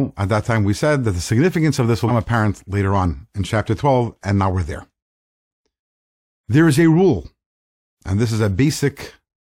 at that time we said that the significance of this will apparent later on in chapter 12, and now we're there. There is a rule, and this is a basic